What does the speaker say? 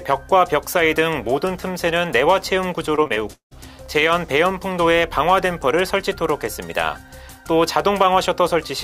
벽과 벽 사이 등 모든 틈새는 내화 채움 구조로 메우고 재현 배연 풍도에 방화 댐퍼를 설치토록 했습니다. 또 자동 방어 셔터 설치